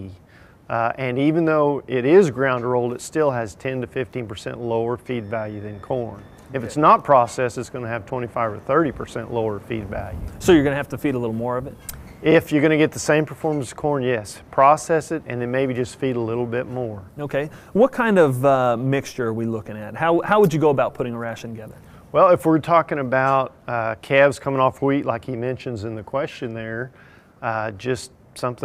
Uh, and even though it is ground or rolled, it still has 10 to 15% lower feed value than corn. If it's not processed, it's going to have 25 or 30% lower feed value. So you're going to have to feed a little more of it? If you're going to get the same performance of corn, yes. Process it and then maybe just feed a little bit more. Okay. What kind of uh, mixture are we looking at? How, how would you go about putting a ration together? Well, if we're talking about uh, calves coming off wheat, like he mentions in the question there, uh, just something